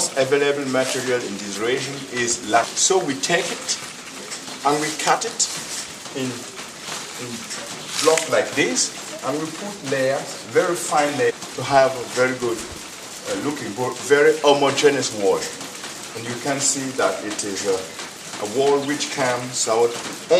available material in this region is So we take it, it, and we cut it in, in blocks like this, and we put layers, very fine to have a very good uh, looking, very homogeneous wall. And you can see that it is a, a wall which comes out